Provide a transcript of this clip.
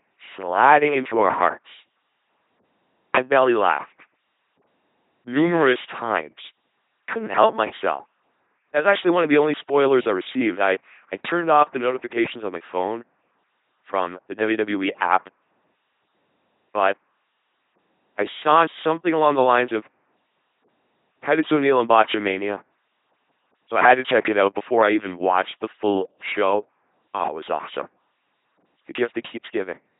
sliding into our hearts? I belly laughed numerous times. Couldn't help myself. That's actually one of the only spoilers I received. I, I turned off the notifications on my phone from the WWE app, but I saw something along the lines of Titus O'Neil and Botchamania. So I had to check it out before I even watched the full show. Oh, it was awesome. It's the gift that keeps giving.